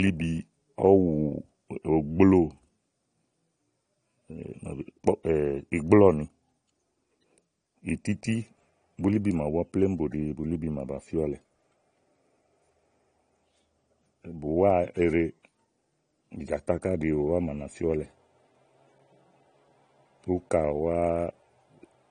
bulíbì, ɔ̀wù ogblóò igblɔ́ɔ ni ìtìtì bulíbi màawu búá plémú bù ɖi bulíbí màa ba fíɔ̀lɛ bùwá eɖe, ìjàtaká ɖìi ùwà màa na fíɔlɛ úkàwà